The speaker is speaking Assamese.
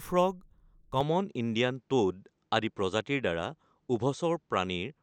ফ্ৰগ, কমন ইণ্ডিয়ান টোড আদি প্ৰজাতিৰ দ্বাৰা উভচৰ প্ৰাণীৰ